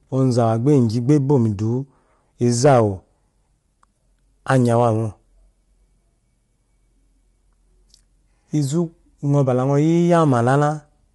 ozawa gba egyi gba edo miduwu izawu anyawama izu ingo ba la ngo yiyawumalade